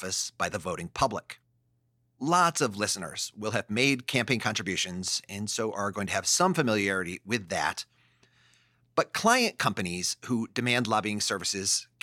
office by the voting public. Lots of listeners will have made campaign contributions and so are going to have some familiarity with that but client companies who demand lobbying services